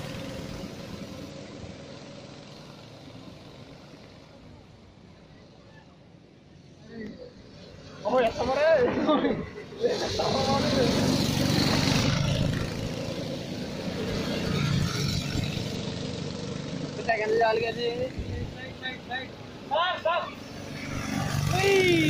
ओए समरे ले समरे सेकंड डाल के जी राइट राइट राइट हां साहब